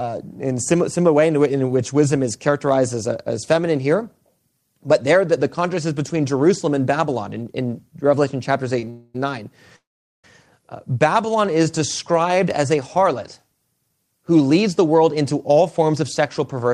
uh, in similar, similar way in, in, which wisdom is characterized as, a, as feminine here. But there, the, the, contrast is between Jerusalem and Babylon in, in Revelation chapters 8 and 9. Uh, Babylon is described as a harlot who leads the world into all forms of sexual